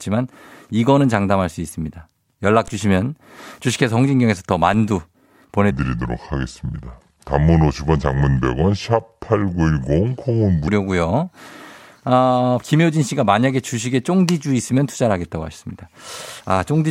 없지만 이거는 장담할 수 있습니다. 연락 주시면 주식회사 홍진경에서 더 만두 보내드리도록 하겠습니다. 단문 50원, 장문 100원, 샵 8910, 콩은 무료고요. 어, 김효진 씨가 만약에 주식에 쫑디주 있으면 투자를 하겠다고 하셨습니다. 아,